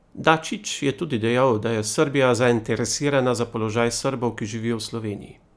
Dačić je tudi dejal, da je Srbija zainteresirana za položaj Srbov, ki živijo v Sloveniji.